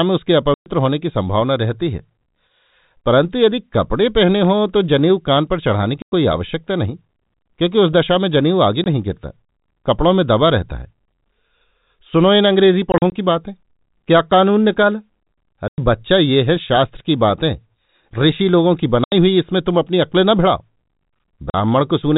में उसके अपवित्र होने की संभावना रहती है परंतु यदि कपड़े पहने हों तो जनेऊ कान पर चढ़ाने की कोई आवश्यकता नहीं क्योंकि उस दशा में जनेऊ आगे नहीं गिरता कपड़ों में दबा रहता है सुनो इन अंग्रेजी पढ़ों की बातें क्या कानून निकाला अरे बच्चा ये है शास्त्र की बातें ऋषि लोगों की बनाई हुई इसमें तुम अपनी अकले न भिड़ाओ ब्राह्मण को सूने